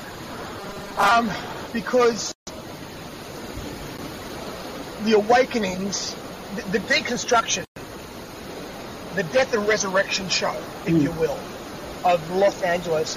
Um, because the awakenings, the, the, deconstruction, the death and resurrection show, if mm. you will, of Los Angeles